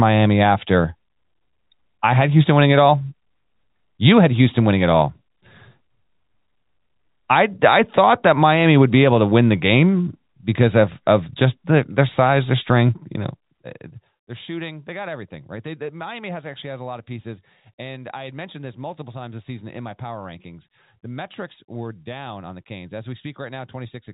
Miami after. I had Houston winning it all. You had Houston winning it all. I I thought that Miami would be able to win the game because of of just the, their size, their strength, you know, eh, their shooting. They got everything, right? They, they, Miami has actually has a lot of pieces. And I had mentioned this multiple times this season in my power rankings. The metrics were down on the Canes as we speak right now, 26 at